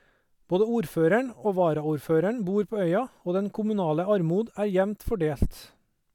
Både ordføreren og varaordføreren bor på øya , og den kommunale armod er jevnt fordelt.